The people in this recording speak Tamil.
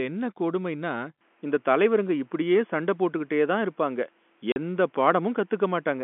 என்ன கொடுமைன்னா, இந்த தலைவருங்க இப்படியே சண்டை போட்டுக்கிட்டே தான் இருப்பாங்க, எந்தப் பாடமும் கத்துக்கமாட்டாங்க.